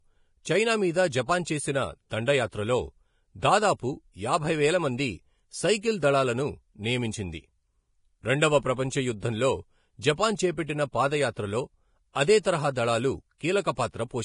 China మీద Japan చేసిన దండయాత్రలో దాదాపు యాభై వేల మంది సైకిల్ దళాలను నియమించింది, రెండవ ప్రపంచ యుద్ధంలో జపాన్ చేపట్టిన పాదయాత్రలో అదే తరహా దళాలు కీలక పాత్ర